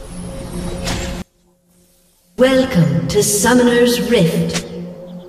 to Summoner's Rift.